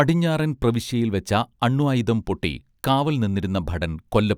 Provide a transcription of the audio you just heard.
പടിഞ്ഞാറൻ പ്രവിശ്യയിൽ വെച്ച അണ്വായുധം പൊട്ടി കാവൽ നിന്നിരുന്ന ഭടൻ കൊല്ലപ്പെട്ടു